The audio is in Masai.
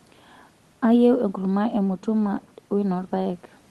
ayieu enkurma emutuma weno peaek